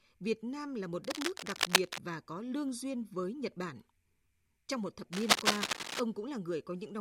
Việt Nam là một đất nước đặc biệt và có lương duyên với Nhật Bản. Trong một thập niên qua, ông cũng là người có những đóng